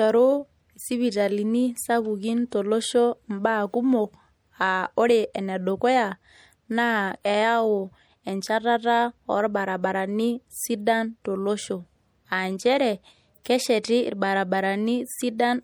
Eshoru isipitalini sapukin tolosho imbaa kumok, ah ore enedukuya, na eyao enchatata o barabarani sidan tolosho. Ah njere, kesheti irbarabarani sidan